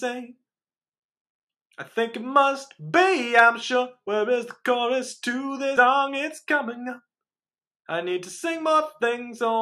same. I think it must be, I'm sure. Where is the chorus to this song? It's coming up. I need to sing more things, hold